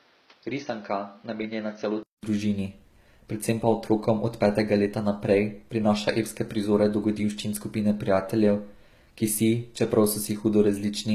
Risanka, namenjena celotni družini, predvsem pa otrokom od petega leta naprej, prinaša epske prizore dogodivščin skupine prijateljev, ki si, čeprav so si hudo različni,